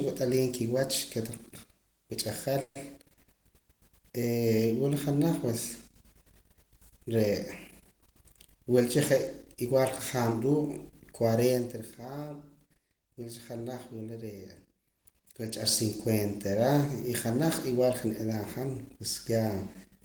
wat'aliim kiwach kotaq wach'ajal wula janaj pues re' wula cha je' igual haab' ruu' cuarente rihaab' wula cha janaj wula re' wula cha cincuenta ar reh y janaj igual je' niedad han pues ya